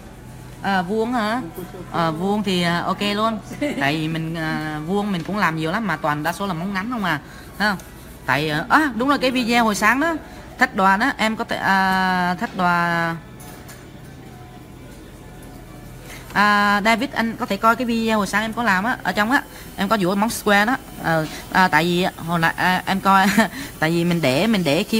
à, vuông hả à, vuông thì à, ok luôn tại vì mình à, vuông mình cũng làm nhiều lắm mà toàn đa số là móng ngắn không à Thấy tại à, à đúng là cái video hồi sáng đó thách đoàn á em có thể à, thách đoàn à, David anh có thể coi cái video hồi sáng em có làm á ở trong á em có dũa móng square đó à, à, tại vì hồi nãy à, em coi tại vì mình để mình để khi